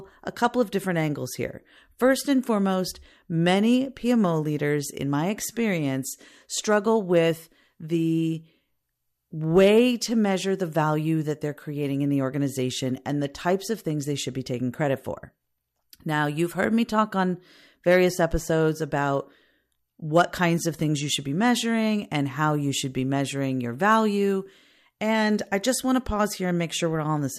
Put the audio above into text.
a couple of different angles here. First and foremost, many PMO leaders, in my experience, struggle with the way to measure the value that they're creating in the organization and the types of things they should be taking credit for. Now, you've heard me talk on various episodes about what kinds of things you should be measuring and how you should be measuring your value. And I just want to pause here and make sure we're all on the